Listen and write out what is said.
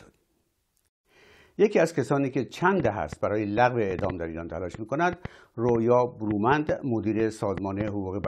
شد یکی از کسانی که چند هست برای لغو اعدام در ایران تلاش می کند رویا برومند مدیر سازمان حقوق